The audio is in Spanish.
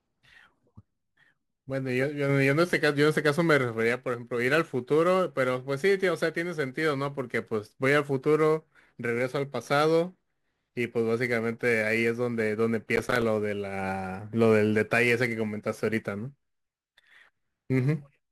Bueno, yo, yo, yo en este caso, yo en este caso me refería, por ejemplo, ir al futuro, pero pues sí, tío, o sea, tiene sentido, ¿no? Porque pues voy al futuro, regreso al pasado y pues básicamente ahí es donde, donde empieza lo de la, lo del detalle ese que comentaste ahorita, ¿no? Ujú,